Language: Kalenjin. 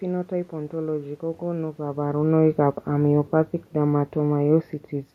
Phenotype Ontology kokonu kabarunoikab Amyopathic dermatomyositis